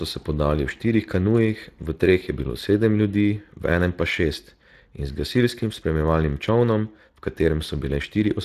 se podali v štirih kanujih, v treh je bilo sedem ljudi, v enem pa šest, in z gasilskim spremljevalnim čolnom, v katerem so bile štiri